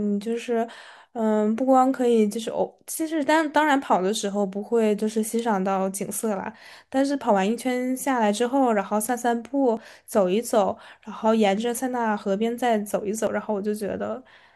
你就是，嗯，不光可以就是哦，其实当当然跑的时候不会就是欣赏到景色啦，但是跑完一圈下来之后，然后散散步，走一走，然后沿着塞纳河边再走一走，然后我就觉得，